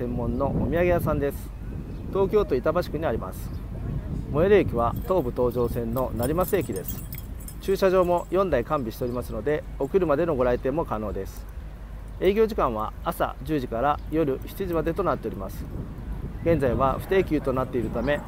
専門のお土産屋さんです東京都板橋区にあります最寄り駅は東武東上線の成増駅です駐車場も4台完備しておりますのでお車でのご来店も可能です営業時間は朝10時から夜7時までとなっております現在は不定休となっているため